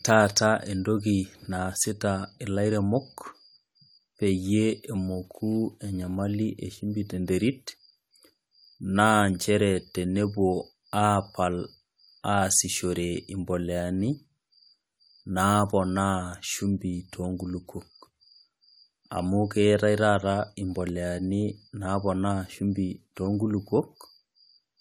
taata entokinaasita elairemok peyie emoku enyamali eshimbi tee nterit naa njere tenepuo asishoree mbolea naponaa shimbi too nkulupuok amu keetae taata mbolea napoona shimbi too nkulupuok